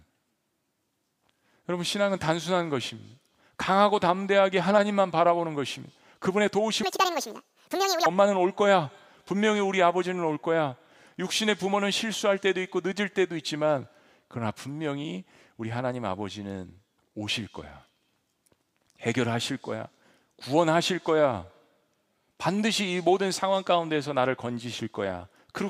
여러분 신앙은 단순한 것입니다. 강하고 담대하게 하나님만 바라보는 것입니다. 그분의 도우심을 기다리는 것입니다. 분명히 우리 엄마는 올 거야. 분명히 우리 아버지는 올 거야. 육신의 부모는 실수할 때도 있고 늦을 때도 있지만 그러나 분명히 우리 하나님 아버지는 오실 거야. 해결하실 거야. 구원하실 거야. 반드시 이 모든 상황 가운데서 나를 건지실 거야. 그리고